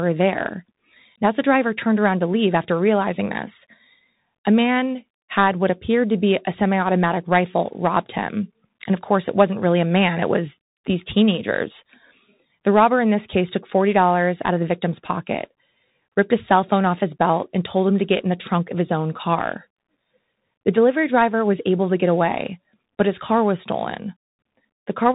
there. And as the driver turned around to leave after realizing this, a man had what appeared to be a semi automatic rifle robbed him. And of course, it wasn't really a man, it was these teenagers. The robber in this case took $40 out of the victim's pocket, ripped his cell phone off his belt, and told him to get in the trunk of his own car. The delivery driver was able to get away, but his car was stolen. The car